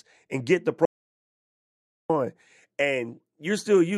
and get the pro on and you're still you.